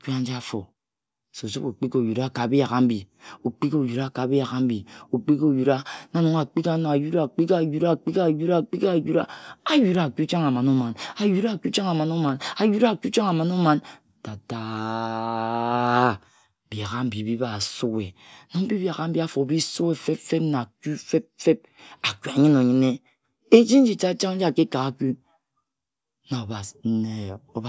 aka aje afo, se okpiga-oyura ka bijak abi, okpiga oyuga. Na nong akpiga no ayud akpigi ayura. akpiga ayuna. akpigi ayuna. ayuna ayura, aku Chang amana-oman, ajura aku chang amang-oman, tate-a-a biyak abhi bibha sue, Nong biyak abi afo bisue fa fe-feb na aku fe-feb aku anyine onyine. Eji njikat chang nji aki kak aku.